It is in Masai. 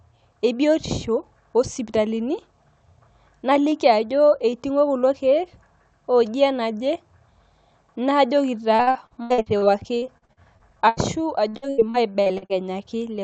e biotisho oo sipitalini naliki ajo eiting`o kulo kiek ooji enaje. Najoki taa mairriwaki ashu aajoki maibelekenyaki